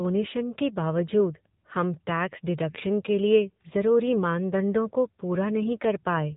Donation के बावजूद हम टैक्स डिडक्शन के लिए ज़रूरी मानदंडों को पूरा नहीं कर पाए।